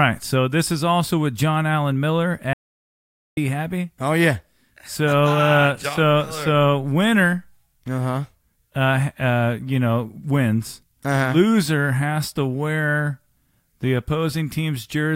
right, so this is also with John Allen Miller at Be Happy. Oh yeah. So, uh, ah, so, Miller. so winner. Uh-huh. Uh, uh, you know, wins. Uh-huh. Loser has to wear the opposing team's jersey